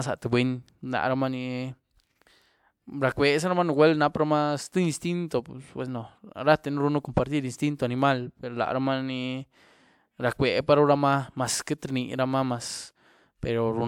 zá tié buny, laramaa ni rac´bezarumaa nuu gwuel napramaa ztié instinto, bueno ratën runën compartir instinto animal per laramaa ní rac´beparumaa máz quiety rniramaa, máz, pero